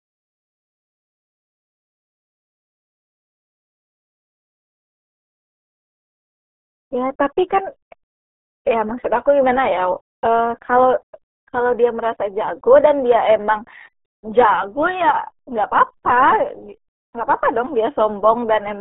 Ya, tapi kan, ya maksud aku gimana ya, eh, kalau kalau dia merasa jago dan dia emang jago ya nggak apa-apa nggak apa-apa dong dia sombong dan